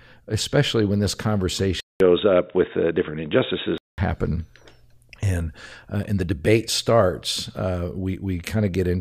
especially when this conversation goes up with the different injustices that happen and uh, and the debate starts, uh, we we kind of get into